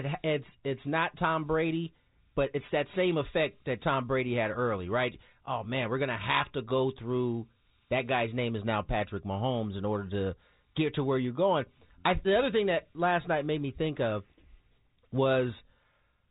it's it's not Tom Brady, but it's that same effect that Tom Brady had early, right? Oh man, we're gonna have to go through. That guy's name is now Patrick Mahomes in order to get to where you're going. I, the other thing that last night made me think of was